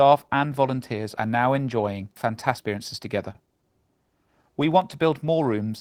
staff, and volunteers are now enjoying fantastic experiences together. We want to build more rooms